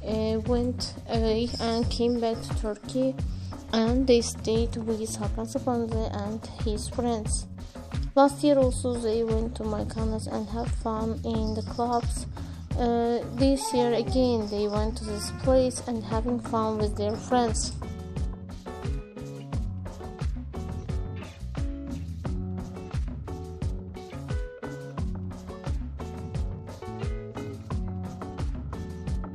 uh, went away and came back to Turkey and they stayed with Hakan Sabancı and his friends. Last year also they went to my Mykonos and had fun in the clubs uh, this year again, they went to this place and having fun with their friends.